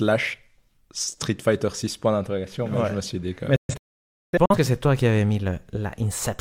slash Street Fighter 6 point d'interrogation, ouais. je me suis dit Mais c'était, je pense que c'est toi qui avais mis la Inception